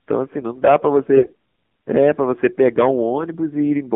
Então, assim, não dá pra você. É, para você pegar um ônibus e ir embora,